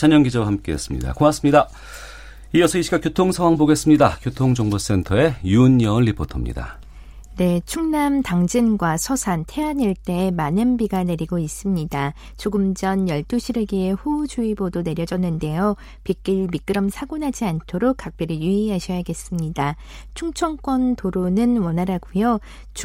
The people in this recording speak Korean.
박찬영 기자와 함께했습니다. 고맙습니다. 이어서 이 시각 교통 상황 보겠습니다. 교통정보센터의 윤여은 리포터입니다. 네, 충남 당진과 서산, 태안 일대에 많은 비가 내리고 있습니다. 조금 전 12시를 기해 호우주의보도 내려졌는데요. 빗길 미끄럼 사고 나지 않도록 각별히 유의하셔야겠습니다. 충청권 도로는 원활하고요.